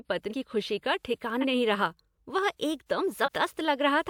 पत्नी की खुशी का ठिकाना नहीं रहा। वह एकदम ज़बरदस्त लग रहा